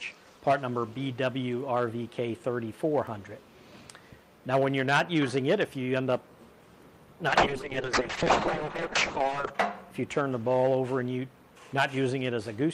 part number BWRVK3400. Now when you're not using it, if you end up not using it as a fifth wheel hitch, or if you turn the ball over and you not using it as a